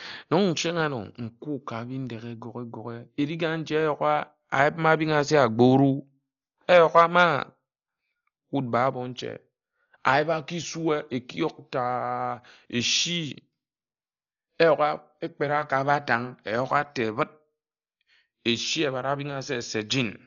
nnon nshen̄ āno nku ka bindeghe goghe gōghe ebik a nji āyuk a ayip ma Abing a se Agbor oru eyuk ama wud ba óbo nche ayip aki sue eki yuk ta a a a eshi ebare abin a se se gin